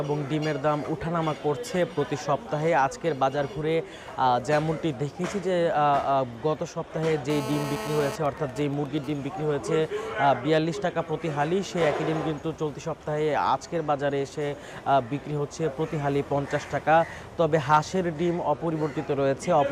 এবং ডিমের দাম উঠানামা করছে প্রতি সপ্তাহে আজকের বাজার ঘুরে যেমনটি দেখেছি যে গত সপ্তাহে যে ডিম বিক্রি হয়েছে অর্থাৎ যে মুরগির ডিম বিক্রি হয়েছে বিয়াল্লিশ টাকা প্রতি হালি সে একই ডিম কিন্তু চলতি সপ্তাহে আজকের বাজারে এসে বিক্রি হচ্ছে প্রতি হালি পঞ্চাশ টাকা তবে হাঁসের ডিম অপরিবর্তিত রয়েছে